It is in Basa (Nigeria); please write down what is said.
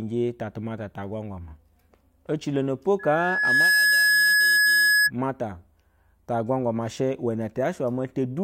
teja t mata ta tumata ta ngwa nama, ama yaga nyasa we tu mata ta agwagwa ba she uwa